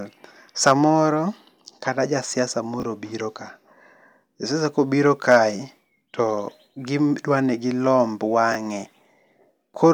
samoro kata ja siasa moro obiro ka, ja siasa kobiro kae to gidwani gilomb wange' koro